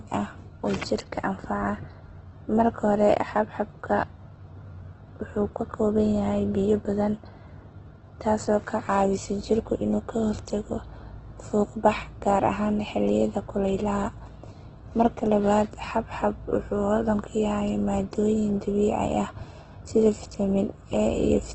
ah oo jirka anfaca. Marka hore xabxabxab wuxuu ka kooban yahay biyo badan taasoo ka caawisa jirka inuu ka hortago fuuqbaxa gaar ahaan xilliyada kulaylaha. Marka labaad xabxabxab wuxuu hodan ku yahay maadooyin dabiici ah sida fiitamiinka A iyo